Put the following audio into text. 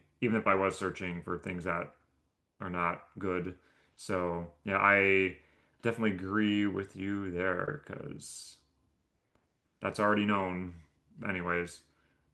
even if I was searching for things that are not good. So yeah, I definitely agree with you there because that's already known anyways.